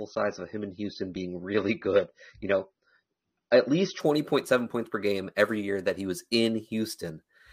size of him in Houston being really good. You know, at least 20.7 points per game every year that he was in Houston.